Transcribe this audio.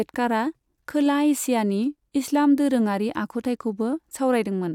आम्बेदकारा खोला एसियानि इस्लाम दोरोङारि आखुथाइखौबो सावरायदोंमोन।